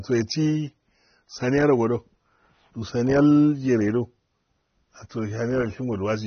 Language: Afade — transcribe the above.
asiro esi saniyavogodo saniyarol ilshemgo do ilwasi